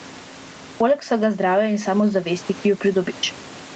Poleg vsega zdravja in samozavesti, ki ju pridobiš.